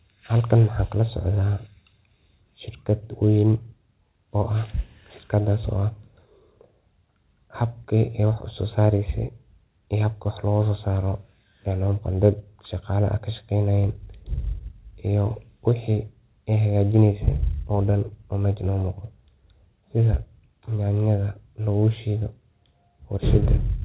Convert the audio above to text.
Halkan waxan kalasocda shirkad weyn . Shirkad weyn, shirkadas oo ah waxa loo isticmala hawenka mugdiga ah iyo malinki qoraxda dacdo kadib dadka joga .Dadka hola daqatada ayaa zaid u isticmala ,oo meja naal iyo dab iyo waxas magarsisano ,toshkan